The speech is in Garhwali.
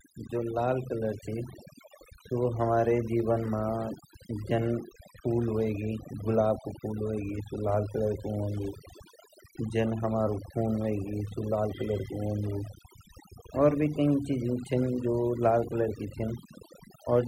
लाल रंग जु छिन ता हमते बचपन बे बतायु कि शुरू रंग क्या वोंदु लाल ता शुरू बे व छवि हमा अंदर ची अर